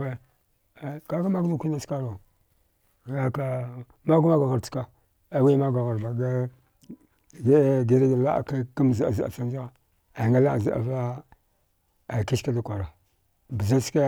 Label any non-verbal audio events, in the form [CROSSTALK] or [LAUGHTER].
a kakamagwnukna skarwa kaka magwamag ghachka aya wi magwagharba [HESITATION] girlaə ka zəa zəachan zigha aya ngha laɗ əʒava ay kiskada kwara bzazke